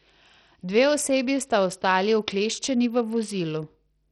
Dve osebi sta ostali ukleščeni v vozilu.